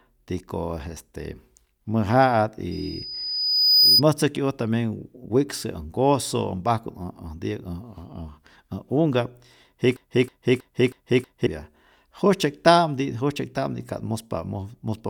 tiko este mä'ja'at y y mäjtzäkyu'oj tambien wi'ksä äj nkoso, mpajku't ä ä nti'yäk ä ä äj ä unhka', jiko'tzye mäjtzäpya, jujtzye'kta'mti jujtzye'kta'mti ka't muspa moj muspa